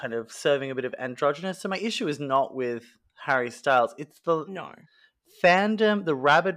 kind of serving a bit of androgynous. So my issue is not with Harry Styles. It's the no fandom, the rabid